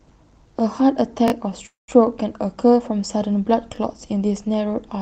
A heart attack or stroke can occur from sudden blood clots in these narrowed